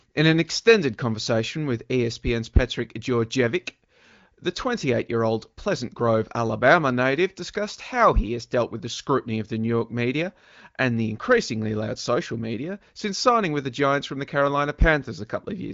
in an extended conversation with ESPN's Patrick Georgievic, the 28 year old Pleasant Grove, Alabama native discussed how he has dealt with the scrutiny of the New York media and the increasingly loud social media since signing with the Giants from the Carolina Panthers a couple of years